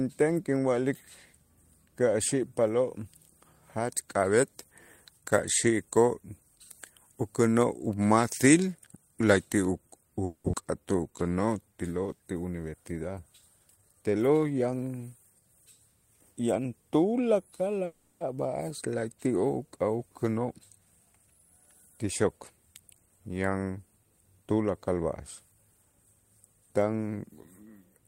inten kinwa'lik ka' xi'paaloo' jach k'ab'et ka' xi'ikoo' ukänoo' umasil la'ayti' u- uk'atoo' ukänoo' tiloo' ti Universidad, te'lo' yan yan tulakal a' b'a'ax la'ayti'oo' ka' ukänoo' ti xok, yan tulakal b'a'ax tan